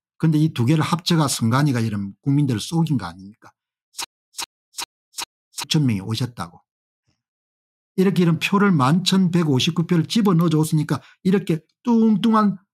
그런데 예. 이두 개를 합쳐가 선관위가 이런 국민들을 속인 거 아닙니까 6천 명이 오셨다고 이렇게 이런 표를 만천 159표를 집어넣어 줬으니까 이렇게 뚱뚱한